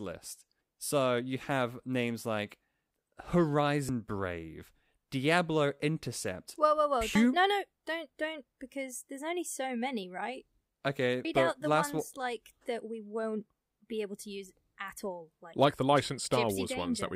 list. So you have names like Horizon Brave, Diablo Intercept. Whoa, whoa, whoa! Don't, no, no, don't, don't, because there's only so many, right? Okay. Read out the ones w- like that we won't be able to use at all, like like the licensed Star Gypsy Wars Danger. ones that we